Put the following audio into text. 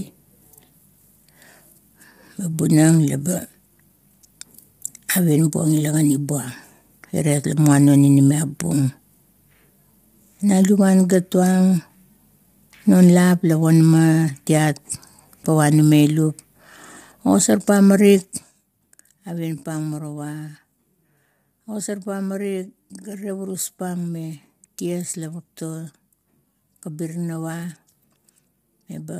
Ba bunang leba avienbuong ila gani buong iriet lamuanao ninimiap buong. Na luvuan gat tuang, nonlap la ponamt tiat pava numailup ogasar pang marik avien pang morowa. Ogasar pang marik ga tevurus pang me ties la papto kabiranava meba